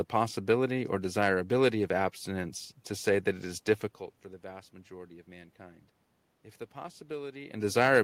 the possibility or desirability of abstinence to say that it is difficult for the vast majority of mankind. If the possibility and desirability